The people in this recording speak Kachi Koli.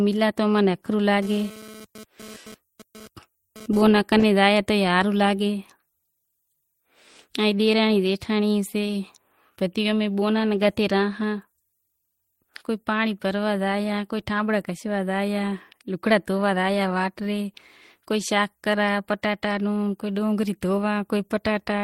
کریں سیں۔ ماں رو ڈیرانڑی جیٹھانڑی سے ماں ری ننڑند سے کانہوڑا ماتھے آوے ڈیواڑی ماتھے آوے گھوموا زائے امیں رانڑی باغ گھوموا زایاں حیدرٓباد ماں را سوکراں ناں شوق سے گھوموا نو ماں ری سوکری اسکوہل